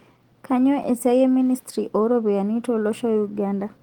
Kainyoo esiai e ministri oo ropiyiani to losho Uganda